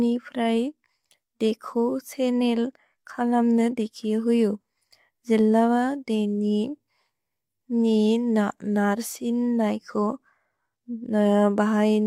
प्रए देखो सेनेल् कलम्ने देकि हुजु। एल्लव देनि नि नर्सिन इको बहज्नेन्